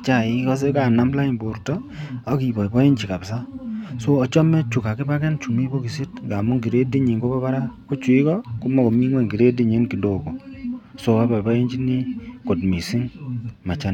chaik ikose kanam lain borto ak iboiboenchi kabisa, so achome chuu kakibaken chuu mii bokisit amun kiretinyin kobo barak, ko chuuu ikoo komoe komii ngweny kiretinyin kidogo, so oboiboenchini kot machani